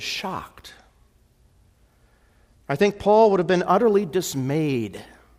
shocked I think Paul would have been utterly dismayed